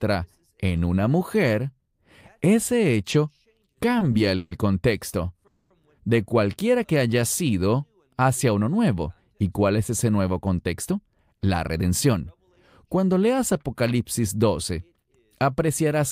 en una mujer, ese hecho cambia el contexto de cualquiera que haya sido hacia uno nuevo. ¿Y cuál es ese nuevo contexto? La redención. Cuando leas Apocalipsis 12, apreciarás